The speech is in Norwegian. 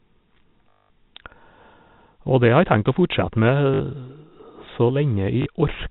Og det har jeg tenkt å fortsette med så lenge jeg